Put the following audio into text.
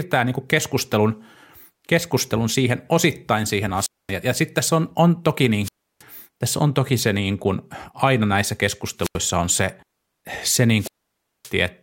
siirtää niin kuin keskustelun, keskustelun siihen osittain siihen Ja, ja sitten tässä on, on toki niin tässä on toki se niin kuin, aina näissä keskusteluissa on se, se niin että